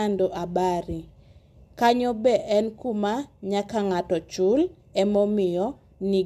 ilando habari , kanyo be en kuma nyako ng'ato chul emomiyo